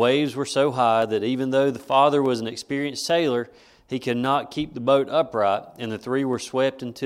waves were so high that even though the father was an experienced sailor, he could not keep the boat upright, and the three were swept into